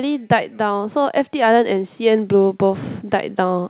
really died down so F-T_Island and C_N-Blue both died down